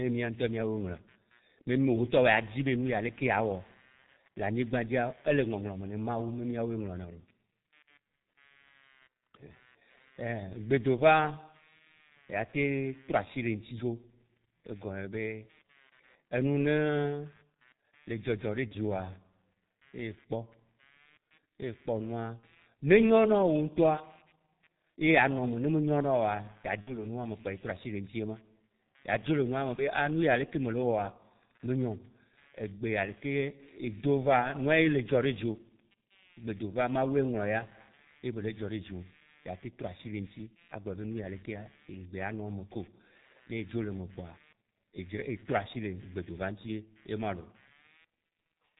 miɔŋtɔe mìawoe ŋlɔe o. Me wo ŋtɔ ya dzi be enu ya leke ya wɔ, le anyigbã dzia ele ŋɔŋlɔ me ne mawu me mìawoe wŋlɔ ne o lo. Ein Gbedova, ya tem trɔ asi le ŋti dro, egɔme nyi be enu ne le dzɔdzɔ ɖe dziwoa, ne ekpɔ, ne ekpɔ nua, ne enyo na wò ŋtɔa ye anɔ me, ne menyo na wò oa, ya dzo nu ma me kpoa etrɔ asi le eŋtie ma. Yea dzo le nua me be, ah nu ya leke me le wɔa, me nyo o. Egbe ya leke ye e do va, nua ye le dzɔ ɖe dzi wò, gbedova mawu ye ŋlɔ eya, ye be le dzɔ ɖe dziwo, ya tem trɔ asi le eŋti agblɔ be nu ya lekea, yi gba ya nɔ me ke o, ne edzo le eme kpoa, atsɔ asi le gbedova ŋti ye ma loo